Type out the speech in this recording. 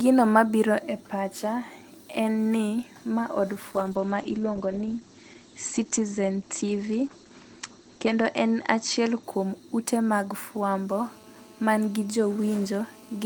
Gino mabiro e pacha, en ni ma od fwambo ma iluongo ni Citizen TV. Kendo en achiel kuom ute mag fwambo manigi jowinjo, gi